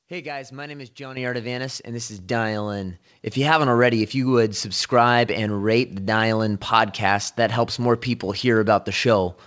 Hey guys, my name is Johnny Ardavanis, and this is Dial In. If you haven't already, if you would subscribe and rate the Dial In podcast, that helps more people hear about the show.